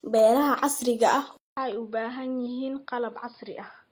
Beeraha casriga ahi waxay u baahan yihiin qalab casri ah.